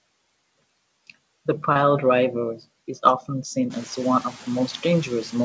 The piledriver is often seen as one of the most dangerous